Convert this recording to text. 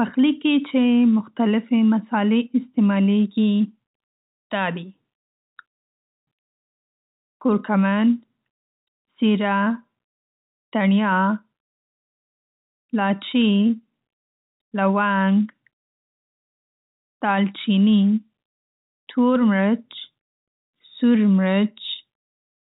بخلي کې چې مختلفه مصالې استعمالېږي دا دی:‌کورکمن،‌زیره،‌دهڼیا،‌لاچي، لونګ،‌دالچیني،‌تور مرچ،‌سور مرچ